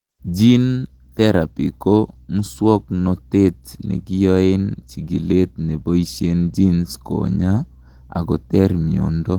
gene therapy ko muswognotet nekiyoen chikilet neboishen genes konyaa akoter miondo